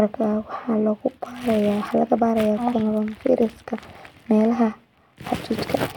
ah waxaa laga baarayaa coronavirus-ka meelaha xuduudka ah.